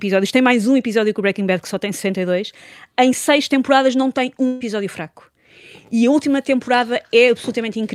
episódios. Tem mais um episódio que o Breaking Bad, que só tem 62. Em seis temporadas não tem um episódio fraco. E a última temporada é absolutamente